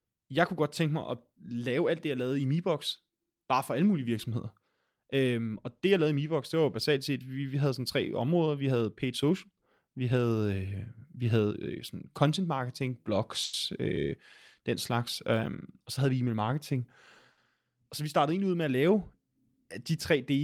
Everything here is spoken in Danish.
jeg kunne godt tænke mig at lave alt det, jeg lavede i Mibox, bare for alle mulige virksomheder. Øhm, og det, jeg lavede i Mibox, det var basalt set, vi, vi havde sådan tre områder. Vi havde paid social, vi havde, øh, vi havde øh, sådan content marketing, blogs, øh, den slags. Øh, og så havde vi e-mail marketing. Og så vi startede egentlig ud med at lave de tre